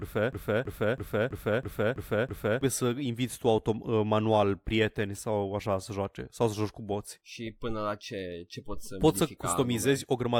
târfe, trebuie să inviți tu auto, uh, manual prieteni sau așa să joace, sau să joci cu boți. Și până la ce, ce poți să Poți să customizezi anume? o grămadă